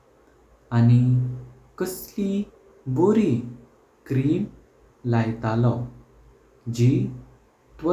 आणि कासली बोरि क्रीम लयतलो जी